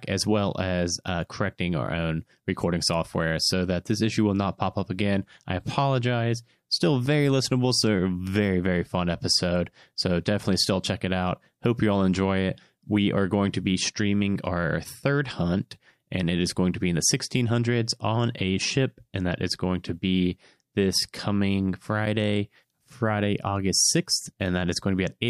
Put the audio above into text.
as well as uh, correcting our own recording software so that this issue will not pop up again i apologize still very listenable so very very fun episode so definitely still check it out hope you all enjoy it we are going to be streaming our third hunt and it is going to be in the 1600s on a ship and that is going to be this coming Friday, Friday, August 6th, and that is going to be at 8